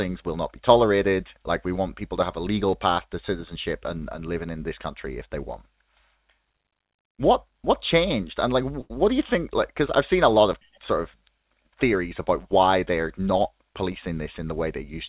will not be tolerated like we want people to have a legal path to citizenship and and living in this country if they want what what changed and like what do you think like because i've seen a lot of sort of theories about why they're not policing this in the way they used